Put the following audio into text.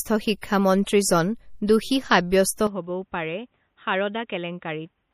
শিক্ষামন্ত্ৰীজন দোষী সাব্যস্ত হবও পাৰে সাৰদা কেলেংকাৰীত